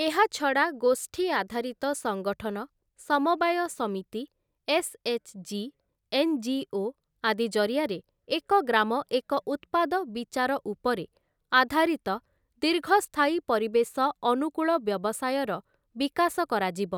ଏହାଛଡ଼ା ଗୋଷ୍ଠୀ ଆଧାରିତ ସଙ୍ଗଠନ, ସମବାୟ ସମିତି, ଏସ୍‌.ଏଚ୍‌.ଜି., ଏନ୍‌.ଜି.ଓ. ଆଦି ଜରିଆରେ ଏକ ଗ୍ରାମ ଏକ ଉତ୍ପାଦ ବିଚାର ଉପରେ ଆଧାରିତ ଦୀର୍ଘସ୍ଥାୟୀ ପରିବେଶ ଅନୁକୂଳ ବ୍ୟବସାୟର ବିକାଶ କରାଯିବ ।